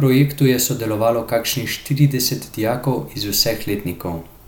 projektu je sodelovalo kakšnih štirideset dijakov iz vseh letnikov.